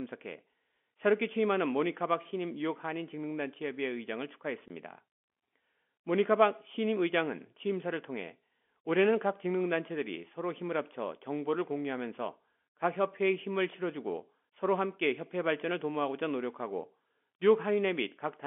참석해 새롭게 취임하는 모니카 박 신임 뉴욕 한인 직능단체협의회 의장을 축하했습니다. 모니카 박 신임 의장은 취임사를 통해 올해는 각 직능단체들이 서로 힘을 합쳐 정보를 공유하면서 각 협회의 힘을 실어주고 서로 함께 협회 발전을 도모하고자 노력하고 뉴욕 한인회 및 각